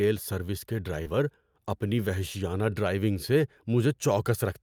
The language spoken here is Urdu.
سروس کے ڈرائیور اپنی وحشیانہ ڈرائیونگ سے مجھے چوکس رکھتے